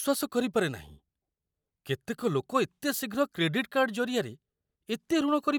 ବିଶ୍ୱାସ କରିପାରେ ନାହିଁ, କେତେକ ଲୋକ ଏତେ ଶୀଘ୍ର କ୍ରେଡିଟ୍‌ କାର୍ଡ ଜରିଆରେ ଏତେ ଋଣ